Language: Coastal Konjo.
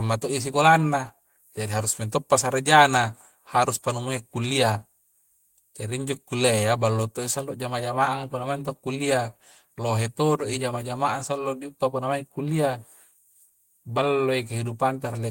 manto'ji sakollana jadi harus minto'pa sarjana haruspi nganguai nakullea jadi injo kullea ya ballo to sallo jamang-jamang a' kah punna maeng to kullia lohe todo i jamang-jamang a' sallo diguppa punna maeng ki kullia ballo i kehidupangta ri